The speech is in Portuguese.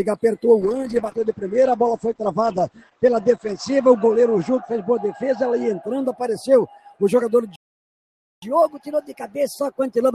Apertou o Andy, bateu de primeira, a bola foi travada pela defensiva. O goleiro Júlio fez boa defesa, ela ia entrando, apareceu. O jogador Diogo tirou de cabeça, só com o Antilobra